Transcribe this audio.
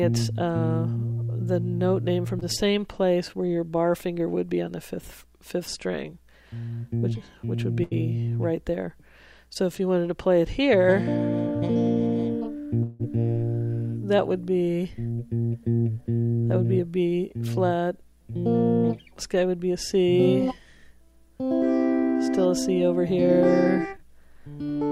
its uh, the note name from the same place where your bar finger would be on the fifth fifth string, which which would be right there. So if you wanted to play it here that would be that would be a B flat. This guy would be a C. Still a C over here.